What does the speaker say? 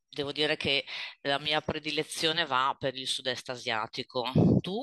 devo dire che la mia predilezione va per il sud-est asiatico. Tu?